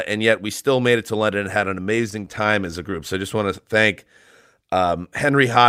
and yet we still made it to London and had an amazing time as a group. So I just want to thank um, Henry